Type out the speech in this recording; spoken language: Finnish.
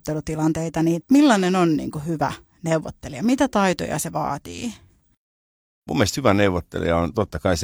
neuvottelutilanteita, niin millainen on niin kuin hyvä neuvottelija? Mitä taitoja se vaatii? Mun mielestä hyvä neuvottelija on totta kai